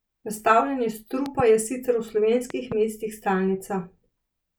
Nastavljanje strupa je sicer v slovenskih mestih stalnica.